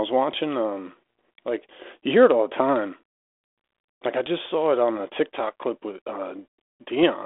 was watching um like you hear it all the time. Like I just saw it on a TikTok clip with uh Deion